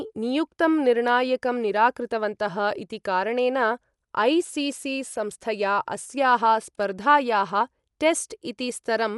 नियुक्तं निर्णायकं निराकृतवन्तः इति कारणेन, ऐ.सी.सी.संस्थया अस्याः स्पर्धायाः टेस्ट् इति स्तरं